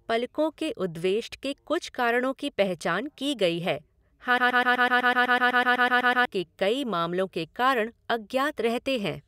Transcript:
पलकों के उद्वेष्ट के कुछ कारणों की पहचान की गई है, के कई मामलों के कारण अज्ञात रहते हैं।